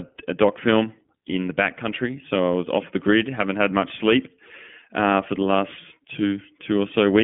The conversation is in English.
a doc film in the backcountry, so I was off the grid. Haven't had much sleep uh, for the last two two or so